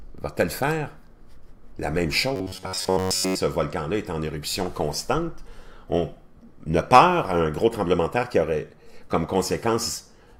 va-t-elle faire la même chose? Parce qu'on le sait, ce volcan-là est en éruption constante. On a peur à un gros tremblement de terre qui aurait comme conséquence